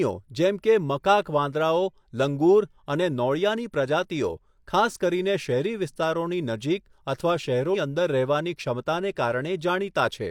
જેમ કે મકાક વાંદરાઓ, લંગુર અને નોળિયાની પ્રજાતિઓ ખાસ કરીને શહેરી વિસ્તારોની નજીક અથવા શહેરોની અંદર રહેવાની ક્ષમતાને કારણે જાણીતા છે.